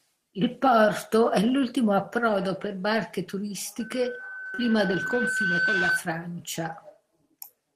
Il porto è l'ultimo approdo per barche turistiche prima del confine con la Francia.